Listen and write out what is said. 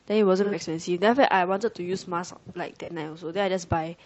then it wasn't expensive then after that I wanted to use mask like that night also then I just buy